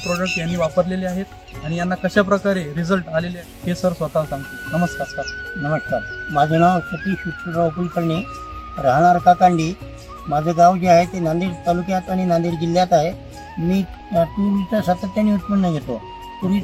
product यांनी वापरलेले आहेत आणि यांना कशा प्रकारे रिझल्ट आलेले आहेत हे सर स्वतः सांगतो नमस्कार नमस्कार माझं नाव सतीश विठ्ठलराव कुलकर्णी राहणार काकांडी माझं गाव जे आहे ते नांदेड तालुक्यात आणि नांदेड जिल्ह्यात आहे मी तुरीचं सातत्याने उत्पन्न घेतो तुरीचं